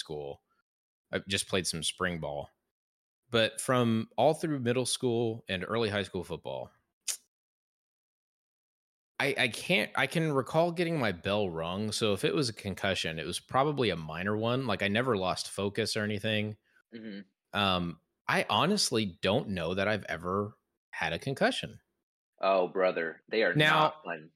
school. I just played some spring ball, but from all through middle school and early high school football, I, I can't I can recall getting my bell rung. So if it was a concussion, it was probably a minor one. Like I never lost focus or anything. Mm-hmm. Um, I honestly don't know that I've ever had a concussion. Oh, brother, they are now,